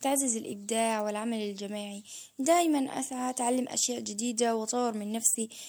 تعزز الإبداع والعمل الجماعي، دايما تعلم أشياء جديدة وأطور من نفسي